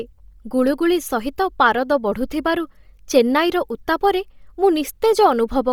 ଗୁଳୁଗୁଳି ସହିତ ପାରଦ ବଢ଼ୁଥିବାରୁ ଚେନ୍ନାଇର ଉତ୍ତାପରେ ମୁଁ ନିସ୍ତେଜ ଅନୁଭବ